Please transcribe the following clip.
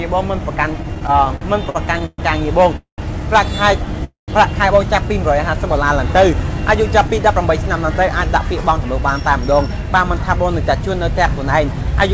ារបងមិនប្រកាន់មិនប្រកាន់កាំងងារបងប្រាក់ខែប្រាក់ខែបងចាប់ពី150ដុល្លារឡើងទៅអាយុចាប់ពី18ឆ្នាំឡើងទៅអាចដាក់ពាក្យបងទទួលបានតែម្ដងបាទមិនថាបងនឹងចាត់ជួននៅផ្ទះខ្លួនឯងអាយ